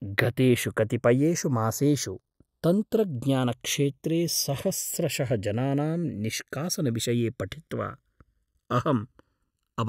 गतेषु कतिपयेषु मासेषु तन्त्रज्ञानक्षेत्रे सहस्रशः जनानां निष्कासनविषये पठित्वा अहम्